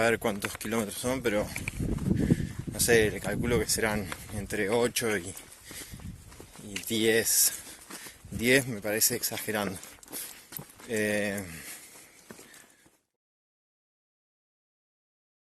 ver cuántos kilómetros son, pero no sé, le calculo que serán entre 8 y, 10. 10 me parece exagerando. Eh, puede ser igual y